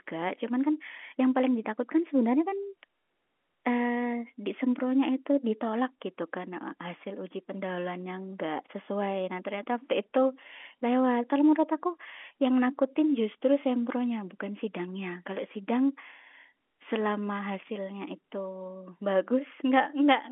juga. Cuman kan yang paling ditakutkan sebenarnya kan eh, disempronnya itu ditolak gitu karena hasil uji pendahuluan yang nggak sesuai. Nah, ternyata waktu itu lewat. Kalau menurut aku yang nakutin justru sempronya bukan sidangnya. Kalau sidang Selama hasilnya itu bagus, nggak nggak